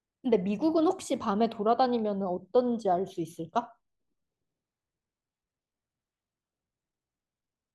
근데 미국은 혹시 밤에 돌아다니면 어떤지 알 수 있을까?